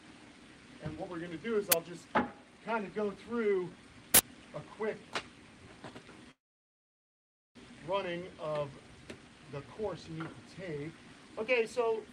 And what we're gonna do is I'll just kind of go through a quick running of the course you need to take. Okay, so